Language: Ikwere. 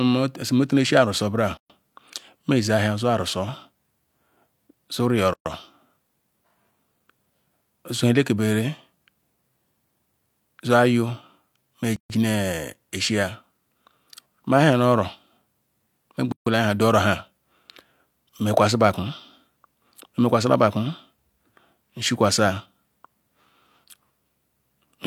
mmeze ahia zu arusie zu riyoror zu ebekebere zu anyo meji nr shia mayahiana oro ngwera du oro nmekwasi biakwu mmkwesila blekw nshikwasa